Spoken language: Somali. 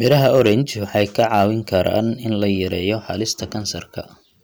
Miraha orange waxay ka caawin karaan in la yareeyo halista kansarka.